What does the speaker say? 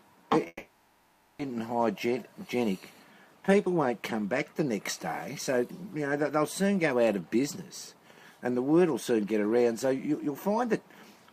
if clean and hygienic, people won't come back the next day. So you know they'll soon go out of business and the word will soon get around. So you, will find that